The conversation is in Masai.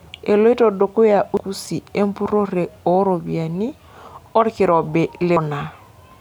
Eloito dukuya uchunguzi empurore oo ropiyiani olkirobi le Korona.